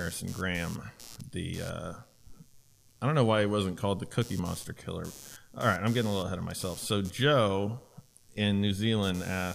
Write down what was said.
Harrison Graham. The, uh, I don't know why he wasn't called the Cookie Monster Killer. All right, I'm getting a little ahead of myself. So, Joe in New Zealand asks